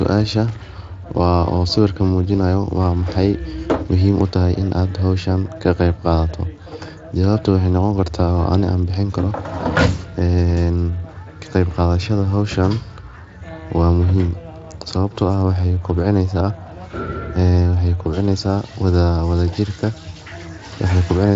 Suasha waa sawirka mujinayo waa maxee muhiim utahay in aa hoshan ka qeb qadato jawabta waxee noqoni kartaa ee aniga bicinayo waa muhiim sawabto ah waxee kobcineysa jirka waxee kobcineysa